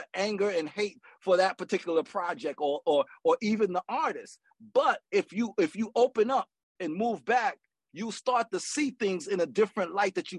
anger and hate for that particular project or or or even the artist but if you if you open up and move back you start to see things in a different light that you've